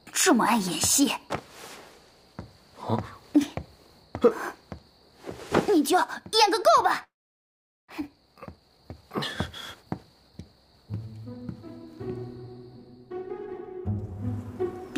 这么爱演戏。啊！你就演个够吧！